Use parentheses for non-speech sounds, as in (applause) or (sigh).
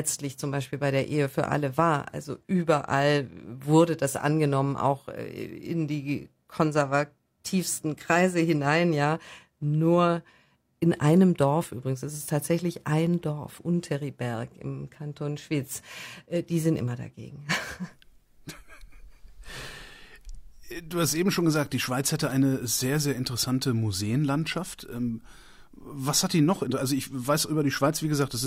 letztlich zum Beispiel bei der Ehe für alle war, also überall wurde das angenommen, auch äh, in die konservativsten Kreise hinein, ja, nur in einem Dorf übrigens, es ist tatsächlich ein Dorf, Unteriberg im Kanton Schwyz, äh, die sind immer dagegen. (laughs) Du hast eben schon gesagt, die Schweiz hätte eine sehr, sehr interessante Museenlandschaft. Ähm, was hat die noch? Also ich weiß über die Schweiz, wie gesagt, es